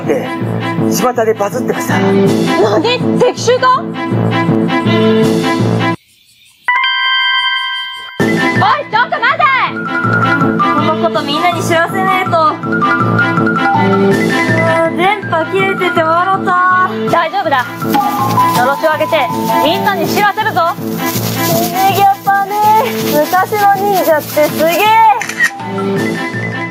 て巷でバズってました何敵襲かおいちょっと待てこのことみんなに知らせねえと電波切れてて笑った大丈夫だのろしを上げてみんなに知らせるぞにえやっぱね昔の忍者ってすげえ